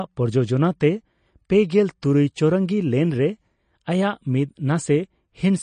ᱯᱨᱚᱡᱳᱡᱚᱱᱟ ᱛᱮ ᱯᱮᱜᱮᱞ ᱛᱩᱨᱩᱭ ᱪᱳᱣᱨᱚᱝᱜᱤ ᱞᱮᱱ ᱨᱮ ᱟᱭᱟᱜ ᱢᱤᱫ ᱱᱟᱥᱮ ᱦᱤᱸᱥ